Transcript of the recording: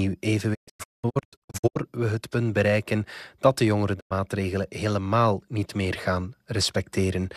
nieuw evenwicht gevonden wordt voor we het punt bereiken dat de jongeren de maatregelen helemaal niet meer gaan respecteren.